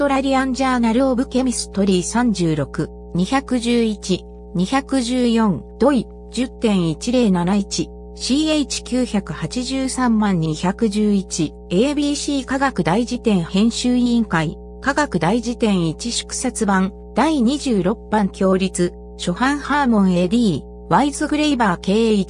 トラリアンジャーナルオブケミストリー36、211-214、ドイ、10.1071。CH983 万 211ABC 科学大辞典編集委員会科学大辞典1縮節版第26版強立初版ハーモン AD ワイズグレイバー k